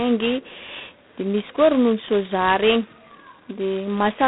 de misy koa ronono soja regny. De mahasamy